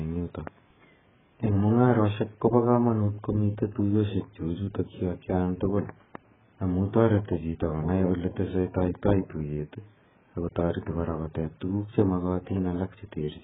eng' yutok. Eng' mung'aroshek ko pa kamanut komi tuyoshek cheu chutachu atkan tugul amu tareti chito konai ole tesetaitai tuyot ako tareti kora kotep tuguk che makatin alak che terchin